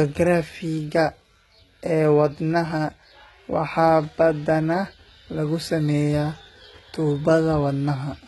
Angiography-ka ee wadnaha waxaa badanaa lagu sameeyaa tuubada wadnaha.